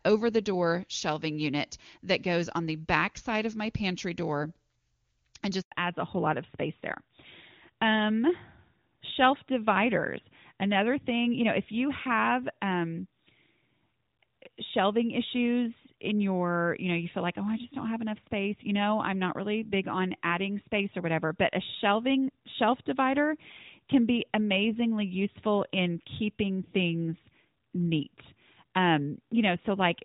over the door shelving unit that goes on the back side of my pantry door and just adds a whole lot of space there. Um shelf dividers. Another thing, you know, if you have um shelving issues in your, you know, you feel like, oh, I just don't have enough space. You know, I'm not really big on adding space or whatever, but a shelving shelf divider can be amazingly useful in keeping things neat. Um, you know, so like